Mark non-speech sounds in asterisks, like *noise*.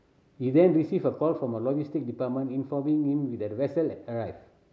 he then received a call from logistic department informing him *unintelligible* that a vessel had arrived